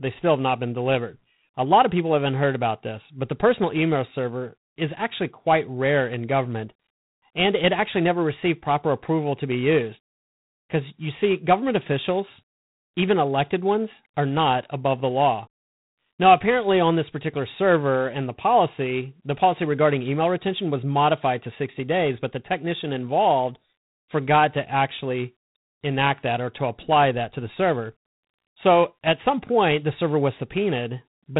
they still have not been delivered. A lot of people haven't heard about this, but the personal email server is actually quite rare in government, and it actually never received proper approval to be used. Because you see, government officials, even elected ones, are not above the law. Now, apparently, on this particular server and the policy, the policy regarding email retention was modified to 60 days, but the technician involved forgot to actually enact that or to apply that to the server. So, at some point, the server was subpoenaed but